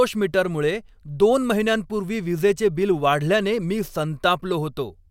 मीटरमुळे दोन महिन्यांपूर्वी विजेचे बिल वाढल्याने मी संतापलो होतो.